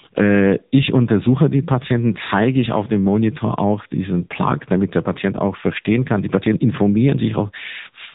äh, ich untersuche die Patienten, zeige ich auf dem Monitor auch diesen Plug, damit der Patient auch verstehen kann. Die Patienten informieren sich auch